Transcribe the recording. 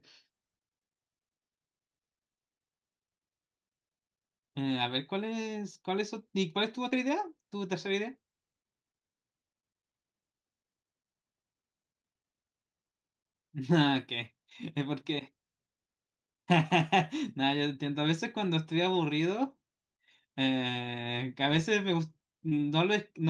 Eh, a ver, ¿cuál es, cuál es, ot- ¿y cuál es tu otra idea? ¿Tu tercera idea? Ah, ok. Eh, Porque Nada, yo entiendo. A veces cuando estoy aburrido, eh, que a veces me gust- no lo he, no